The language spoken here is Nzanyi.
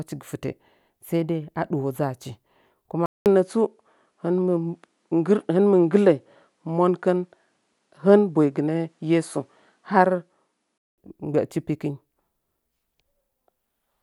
hɨmwachigɨ fɨtə sai dai a ɗuwo dzachi kuma hɨnnətsu hɨn mɨ nggɨlə monkɨn hin boigɨn yeso har mgbəchic pikinyi.